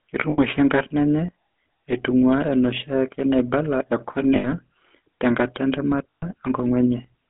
Ketum oshi enkarna enye eitung'uaa enoshiake naibala ecornea tenkata entemata enkong'u enye.